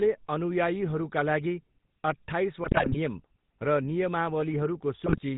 अनुयायीहरूका लागि अट्ठाइसवटा नियम र नियमावलीहरूको सूची